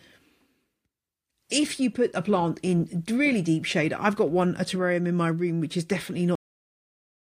If you put a plant in really deep shade, I've got one, a terrarium in my room, which is definitely not